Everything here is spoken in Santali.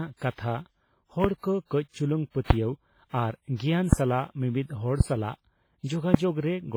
ᱠᱟᱛᱷᱟ ᱦᱚᱲ ᱠᱚ ᱠᱟᱹᱪᱽ ᱪᱩᱞᱩᱝ ᱯᱟᱹᱛᱭᱟᱹᱣ ᱟᱨ ᱜᱮᱭᱟᱱ ᱥᱟᱞᱟᱜ ᱢᱤᱢᱤᱫ ᱦᱚᱲ ᱥᱟᱞᱟᱜ ᱡᱚᱜᱟᱡᱚᱜ ᱨᱮ